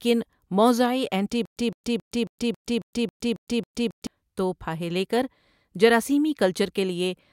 لیکن موضعی اینٹی تو پھاہے لے کر جراثیمی کلچر کے لیے